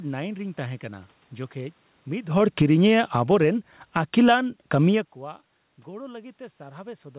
nine ᱨᱮᱧ ᱛᱟᱦᱮᱸ ᱠᱟᱱᱟ, ᱡᱚᱠᱷᱮᱡ ᱢᱤᱫ ᱦᱚᱲ ᱠᱤᱨᱤᱧᱤᱭᱟᱹ ᱟᱵᱚᱨᱮᱱ ᱟᱹᱠᱤᱞᱟᱱ ᱠᱟᱹᱢᱤᱭᱟᱹ ᱠᱚᱣᱟᱜ ᱜᱚᱲᱚ ᱞᱟᱹᱜᱤᱫ ᱛᱮ ᱥᱟᱨᱦᱟᱣᱮ ᱥᱚᱫᱚᱨ